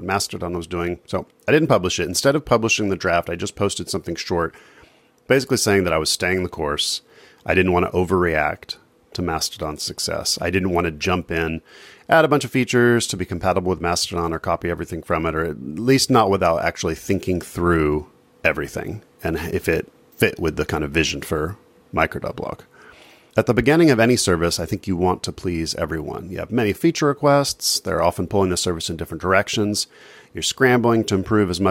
Mastodon was doing. So I didn't publish it. Instead of publishing the draft, I just posted something short, basically saying that I was staying the course I didn't want to overreact to Mastodon's success. I didn't want to jump in, add a bunch of features to be compatible with Mastodon or copy everything from it, or at least not without actually thinking through everything and if it fit with the kind of vision for micro.blog. At the beginning of any service, I think you want to please everyone. You have many feature requests, they're often pulling the service in different directions. You're scrambling to improve as much